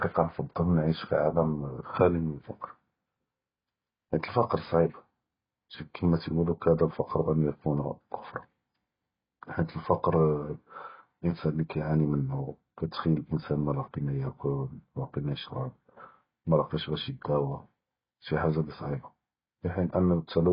פַּאלְחַקִיקָה נַפְדֶּל נְעִיש פַּעָאלֶם חָ'אלִי מִן אֶלְ-פַקְר, חִית אֶלְ-פַקְר צָעִיב, כִּימָא תָאיְקוּלוּ "כָּאד אֶלְ-פַקְר אַנְ יָכוּן כֻּפְרָן", חִית אֶלְ-פַקְר אֶלְ-אִנְסָאן לִי כָּאיְעָאנִי מִנּוּ, כָּאתְתְחַיֶיל אֶלְ-אִנְסָאן מָא לָאקִי מָא יָאכּוּל, מָא לָאקִי מָא יִשְרַב, מָא לָאקִיש בָּאש יִדַאוָוא, שִי חָאגָ'ה לִי צָעִיבָה, פִי חִין אַנָּא אֶתֶ-תָלוּוּת,